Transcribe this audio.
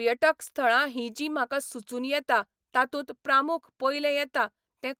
पर्यटक स्थळां हीं जी म्हाका सुचून येतां तातूंत प्रामुख पयलें येता तें